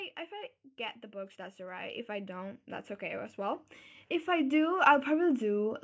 I if I get the books, that's alright. If I don't, that's okay as well. If I do, I'll probably do